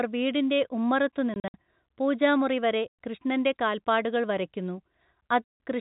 വീടിന്റെ ഉമ്മറത്തുനിന്ന് പൂജാമുറി വരെ കൃഷ്ണന്റെ കാൽപ്പാടുകൾ വരയ്ക്കുന്നു, അതിൽ